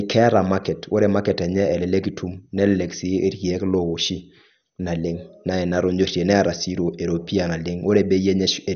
keeta market , ore market enye elelek itum , nelelek si irkeik looshi naleng , neeta si eropiyia naleng ,ore bei enye